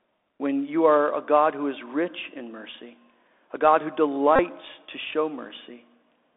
when you are a God who is rich in mercy, a God who delights to show mercy.